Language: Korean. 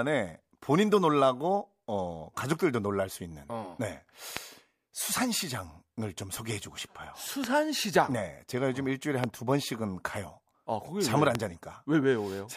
본인도 놀라고 어, 가족들도 놀랄 수 있는 어. 네. 수산시장을 좀 소개해주고 싶어요. 수산시장. 네, 제가 요즘 어. 일주일에 한 두 번씩은 가요. 아, 잠을 왜? 안 자니까. 왜 왜요 왜요?